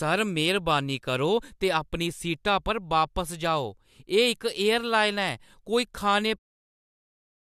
Sir, मेह्‌रबानी करो ते अपनी सीटा पर बापस जाओ। एह् इक एयरलाइन ऐ, कोई खाने-पीने दा बजार नेईं!